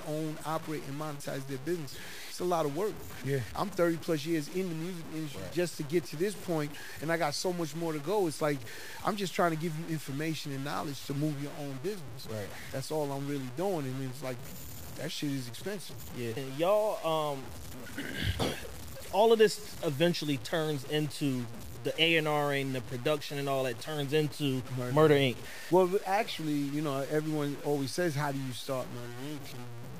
own, operate, and monetize their business. It's a lot of work. Yeah. I'm 30 plus years in the music industry right. just to get to this point, and I got so much more to go. It's like I'm just trying to give you information and knowledge to move your own business. Right. That's all I'm really doing. And then it's like that shit is expensive. Yeah. And y'all, um all of this eventually turns into the A and R and the production and all that turns into Murder, Murder Inc. Well, actually, you know, everyone always says, "How do you start Murder Inc?" And